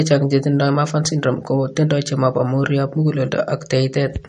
chechang' che tindo Marfan syndrome ko tindo che mo po muroap muguleldo ak teeyteet.